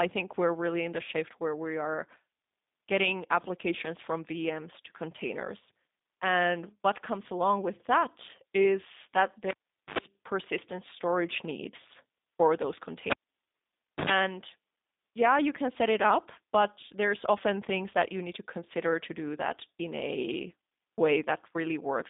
think we're really in the shift where we are getting applications from VMs to containers. And what comes along with that is that there is persistent storage needs for those containers. And yeah, you can set it up, but there's often things that you need to consider to do that in a way that really works